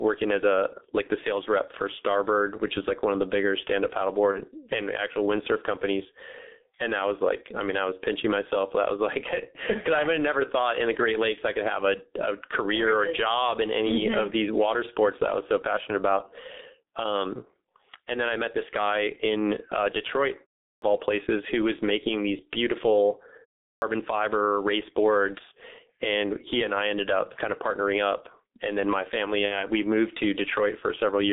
working as a like the sales rep for Starboard, which is like one of the bigger stand up paddleboard and actual windsurf companies. And I was like, I mean, I was pinching myself. That was like, because I would have never thought in the Great Lakes I could have a, a career or, or job in any mm-hmm. of these water sports that I was so passionate about. Um, and then I met this guy in uh, Detroit, all places, who was making these beautiful carbon fiber race boards. And he and I ended up kind of partnering up. And then my family we moved to Detroit for several